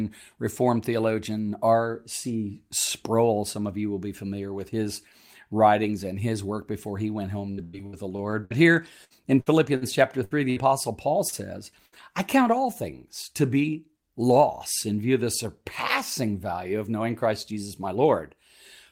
Reformed theologian R.C. Sproul. Some of you will be familiar with his writings and his work before he went home to be with the Lord. But here in Philippians chapter 3, the Apostle Paul says, I count all things to be loss in view of the surpassing value of knowing Christ Jesus my Lord,